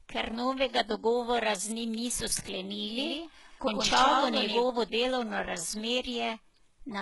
ker novega dogovora z njim niso sklenili, končalo njegovo delovno razmerje na